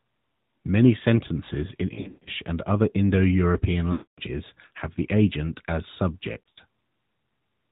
Many sentences in English and other Indo-European languages have the agent as subject.